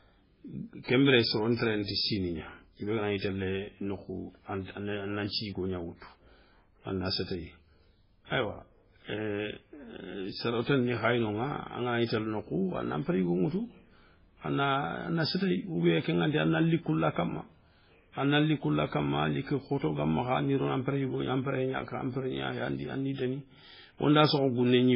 Kenbiré soro ntéréné ti sinigna, i bé ganagni télé nokhou a nan thi yougo gna woutou a na sétéyi, éywa soro tanani khay noŋa anganagni télé nokhou a na npéré yougo ŋoutou a na sétéye. Oubien kengantéyi a na likou la kama, a na likou la kamma, liki khoto ga makha a ni rona an péré yougo gna, an péré gnayi ani déni. Wonda sokho gouné